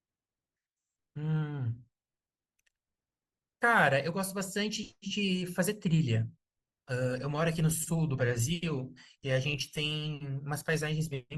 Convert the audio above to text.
Hum. Cara, eu gosto bastante de fazer trilha. Eu moro aqui no sul do Brasil e a gente tem umas paisagens bem